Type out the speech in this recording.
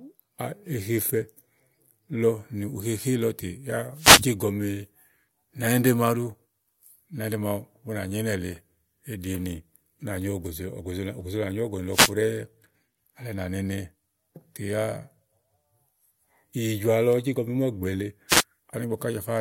A, ehefɛ lɔ nì ihehé lɔ tè yá ùú jégɔme nànyiɖe màaɖu nànyiɖe màaɖu bú nànyó ínɛ lèe eɖì ènì ú nà nyó ògòzè ògòzèlɔ nà nyó ɔ̀gɔ̀nì lɔ ku ɖɛ́ɛ alɛ nà nene tè yá ìyìjɔ̀à lɔ ɔ̀ɔ jégɔme mɔ́ɔ̀gbè lèe, ani ígbɔké Ájafáa